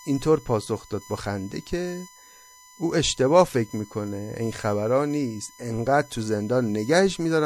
اینطور پاسخ داد با خنده که او اشتباه فکر میکنه این خبرها نیست انقدر تو زندان نگهش میدارم